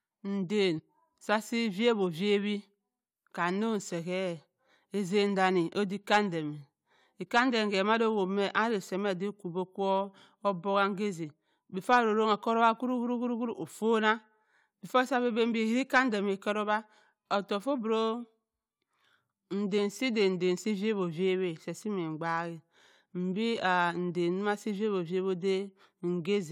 Nndan serasi vaa-ovayi kan nnong se kk-e atzin daami oda ikaang-dem-a, ikanng-dem ke manda owowbu me ara se me di kwu di okko-bhe nnga-za before arronng-e okko ruwaa ma bi kueu-kuru-kuru oo ofunaa before sa nnim ben bi ssi ikanng-dem-a okku ruwaa ottouk duduro nndan. saa ada nndan. Saa vaa-ovayi se kimmin m’daak-a mmbi aa nndan nwu asi da ovaa-ovayi